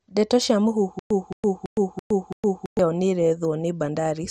Ndeto cia mũhũhũ ĩyo nĩ ĩretho nĩ Bandari,